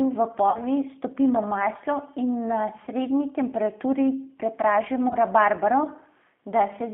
v ponvi stopimo maslo in na srednji temperaturi pražimo rabarbaro, da se